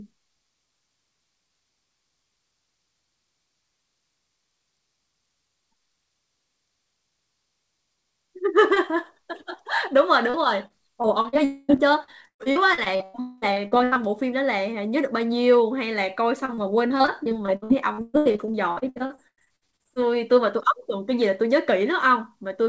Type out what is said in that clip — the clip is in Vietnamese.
đúng rồi đúng rồi ồ ông nhớ giỏi chứ chủ yếu á là coi là coi xong bộ phim đó là nhớ được bao nhiêu hay là coi xong mà quên hết nhưng mà tôi thấy ông nhớ thì cũng giỏi chứ tôi tôi mà tôi ấn tượng cái gì là tôi nhớ kỹ lắm ông mà tôi